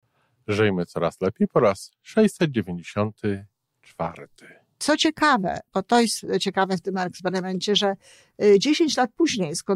Żyjmy coraz lepiej po raz 694. Co ciekawe, bo to jest ciekawe w tym eksperymencie, że 10 y, lat później